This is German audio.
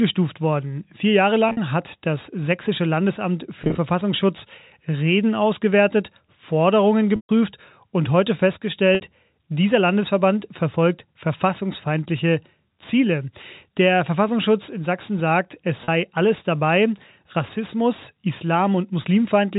eingestuft worden. Vier Jahre lang hat das Sächsische Landesamt für Verfassungsschutz Reden ausgewertet, Forderungen geprüft und heute festgestellt, dieser Landesverband verfolgt verfassungsfeindliche Ziele. Der Verfassungsschutz in Sachsen sagt, es sei alles dabei, Rassismus, Islam und Muslimfeindlichkeit,